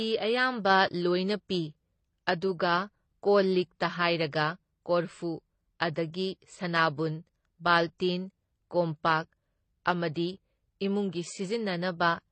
ꯑꯌꯥꯝꯕ ꯂꯣꯏꯅ ꯄꯤ ꯑꯗꯨꯒ ꯀꯣꯜ ꯂꯤꯛꯇ ꯍꯥꯏꯔꯒ ꯀꯣꯔꯐꯨ ꯑꯗꯒꯤ ꯁꯅꯥꯕꯨꯟ, ꯕꯥꯜꯇꯤꯟ, ꯀꯣꯝꯄꯥꯛ ꯑꯃꯗꯤ ꯏꯃꯨꯡꯒꯤ ꯁꯤꯖꯤꯟꯅꯅꯕ